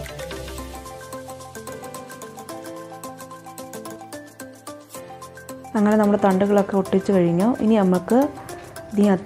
അങ്ങനെ നമ്മുടെ തണ്ടുകളൊക്കെ ഒട്ടിച്ച് കഴിഞ്ഞു ഇനി നമുക്ക് ഇതിനകത്ത്